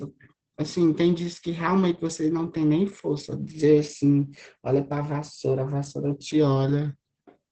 assim, tem dias que realmente você não tem nem força, de dizer assim. Olha pra vassoura, a vassoura te olha.